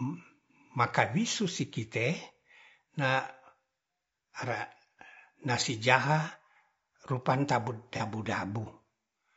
makanisu si kite na ara nasi jaha rupan tabut dabu-dabu